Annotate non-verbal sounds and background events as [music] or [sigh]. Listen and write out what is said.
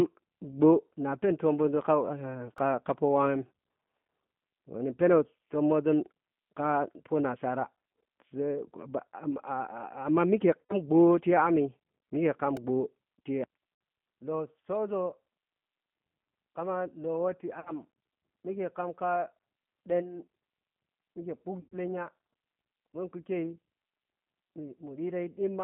kamgboo na penitsummajun kak kak pomun ni penotsummosun ka ponasara [unintelligible] amma mike kamgboo tiya amma mike kam boo ya lotsoȝa kama lowetiya amm mike kam ka ɗen mike bukgi lenya momkijikr mimudiyayi ɗimma.